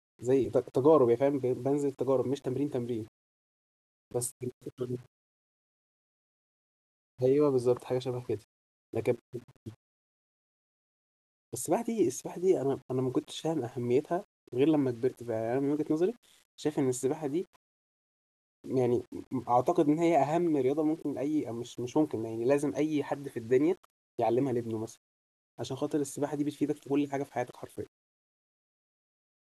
زي ت- تجارب يا فاهم ب- بنزل تجارب مش تمرين تمرين بس ايوه بالظبط حاجه شبه كده لكن السباحه دي السباحه دي انا انا ما كنتش فاهم اهميتها غير لما كبرت فعلا يعني انا من وجهه نظري شايف ان السباحه دي يعني م- اعتقد ان هي اهم رياضه ممكن اي أو مش مش ممكن يعني لازم اي حد في الدنيا يعلمها لابنه مثلا عشان خاطر السباحه دي بتفيدك في كل حاجه في حياتك حرفيا